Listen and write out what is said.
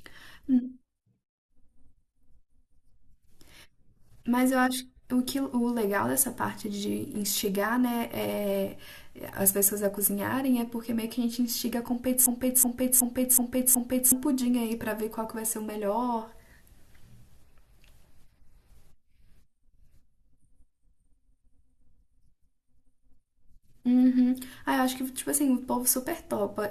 Mas eu acho que o que o legal dessa parte de instigar, né, é, as pessoas a cozinharem é porque meio que a gente instiga a competição, um pudim aí pra ver qual que vai ser o melhor. Uhum. Ah, eu acho que, tipo assim, o povo super topa.